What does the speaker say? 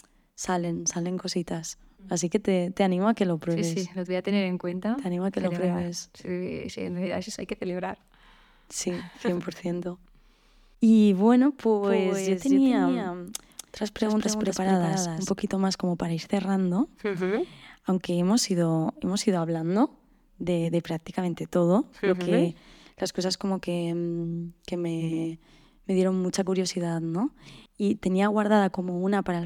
salen, salen cositas. Así que te, animo a que lo pruebes. Sí, sí, lo voy a tener en cuenta. Te animo a que lo pruebes. Sí, sí, en realidad hay que celebrar. Sí, 100%. y bueno, pues yo tenía otras preguntas preparadas, un poquito más como para ir cerrando, aunque hemos ido, hemos ido hablando de, prácticamente todo, lo que, las cosas como que, mm, me, dieron mucha curiosidad, ¿no? Y tenía guardada como una para el